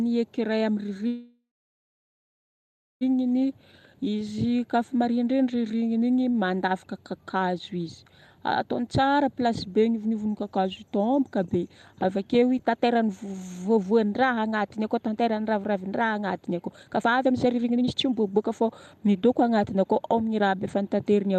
écureuil amin'ny ririgniny, izy kafa marindrigny ririgniny igny, mandafoka kakazo izy. Ataony tsra place be anivonivon'ny kakazo tomboka be. Avake itaterany vovo- vovoan-draha agnatiny akao, itaterany raviravin-draha gnatiny akao. Kafa avy amin'izay ririgniny, izy tsy mivoaboaka fô midoko agnatiny akao. Ao amin'ny raha be efa notateriny